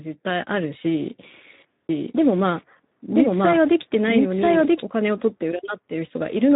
絶対あるし、でもまあ、実際はできてないのに、お金を取って占ってる人がいるの